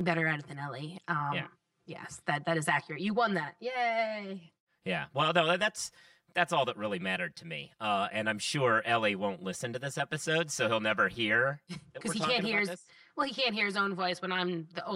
better at it than Elie. Um, yeah. Yes, that that is accurate. You won that. Yay. Yeah. Well, no, that's that's all that really mattered to me. Uh, and I'm sure Elie won't listen to this episode, so he'll never hear because he can't hear. His, well, he can't hear his own voice when I'm the only